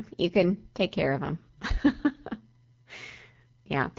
You can take care of them. Yeah.